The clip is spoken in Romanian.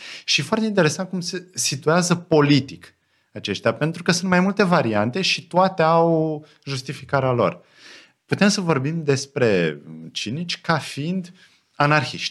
Și foarte interesant cum se situează politic aceștia, pentru că sunt mai multe variante și toate au justificarea lor. Putem să vorbim despre cinici ca fiind anarhiști.